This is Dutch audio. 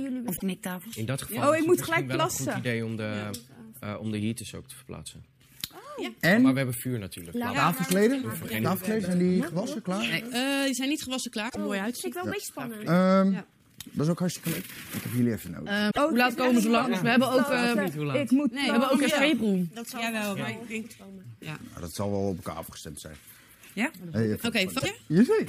Of picknicktafels. In dat geval. Oh, ik moet gelijk plassen. Wel een goed idee om de, om de heaters ook te verplaatsen. Oh. En? Maar we hebben vuur natuurlijk. Tafelkleden? Tafelkleden, zijn die gewassen klaar? Nee. die zijn niet gewassen klaar, er mooi oh, uitziet. Ik wel een beetje spannend. Ehm, dat is ook hartstikke leuk. Ik heb jullie even nodig. Ehm, Oh, laat komen ze langs? We hebben ook, eh, niet hoe laat. Ik moet nee, we hebben ook een streeproom. Dat zal wel, maar ik denk... Ja. Nou, dat zal wel op elkaar afgestemd zijn. Ja? Oké, Wat